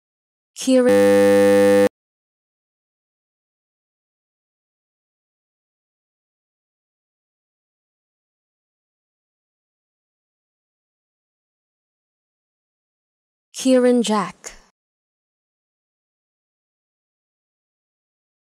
Kieran Kieran Jack.